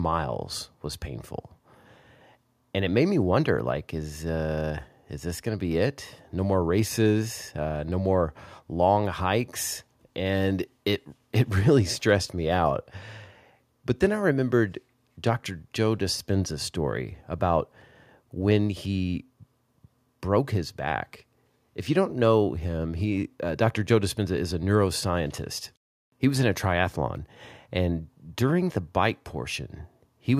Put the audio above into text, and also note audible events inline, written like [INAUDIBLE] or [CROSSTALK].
miles was painful. And it made me wonder like is uh, is this going to be it? No more races, uh, no more long hikes, and it it [LAUGHS] really stressed me out. But then I remembered Dr. Joe Dispenza's story about when he broke his back. If you don't know him, he uh, Dr. Joe Dispenza is a neuroscientist he was in a triathlon, and during the bike portion, he